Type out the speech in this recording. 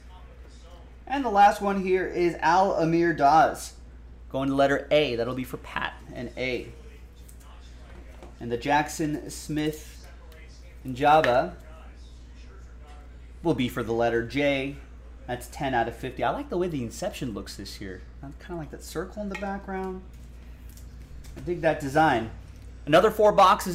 And the last one here is Al Amir Daz. Going to letter A. That'll be for Pat and A. And the Jackson Smith and Java will be for the letter J. That's 10 out of 50. I like the way the inception looks this year. I kind of like that circle in the background. I dig that design. Another four boxes